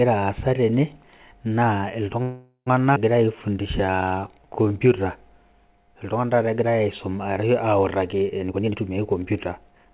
aasa tene naa iltunganak egira aifundisha computer. iltunganak taata egirae aisum autaki enikoni tenitumiae computer